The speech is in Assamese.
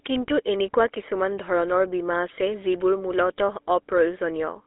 কিন্তু এনেকুৱা কিছুমান ধৰণৰ বীমা আছে যিবোৰ মূলতঃ অপ্ৰয়োজনীয়।